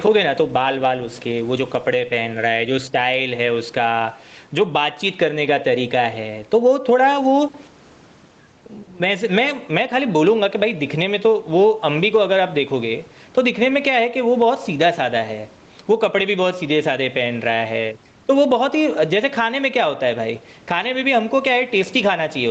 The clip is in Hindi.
देखोगे ना तो बाल वाल उसके वो जो कपड़े पहन रहा है जो स्टाइल है उसका जो बातचीत करने का तरीका है तो वो थोड़ा वो मैं मैं मैं खाली बोलूँगा कि भाई दिखने में तो वो अम्बी को अगर आप देखोगे तो दिखने में क्या है कि वो बहुत सीधा साधा है वो कपड़े भी बहुत सीधे साधे पहन रहा है तो वो बहुत ही जैसे खाने में क्या होता है भाई खाने में भी हमको क्या है टेस्टी खाना चाहिए